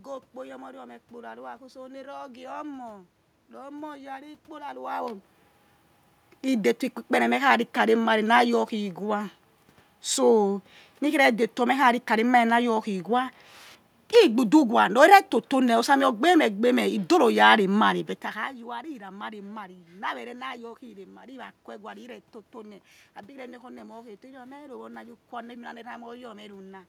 gokpo iyomah or me kporua khi utso ni erah ogie ono ri omo ya re he̱ kpora ruawor he̱ detor he̱ kuwi kpere me̱h kha rika remare na you khi wa so ni khe re detor me kha rika remare na yor khi wa igbudu wa ri ri to to ne otsa mi or gbe me gbe me idoro rare mare but ha̱ kha your owa raw hera ma remare he̱ na we̱ re̱ na your khi re mare he na were he ra ane wa ri re to̱ to̱ no̱ abi re̱ mie̱ oni emor me ro oni ayikwo oni eni na ne eramah yor me ro̱ nah